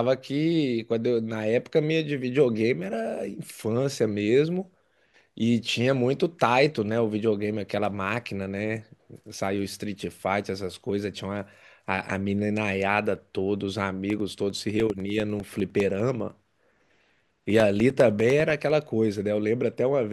aqui, quando eu- na época minha de videogame era infância mesmo, e tinha muito Taito, né, o videogame, aquela máquina, né, saiu Street Fighter, essas coisas, tinha uma, a, a meninaiada toda, os amigos todos se reuniam num fliperama, E ali também era aquela coisa, né? Eu lembro até uma